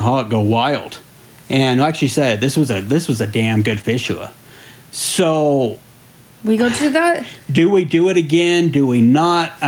heart go wild. And like she said, this was a this was a damn good fistula. So we go to that. Do we do it again? Do we not? I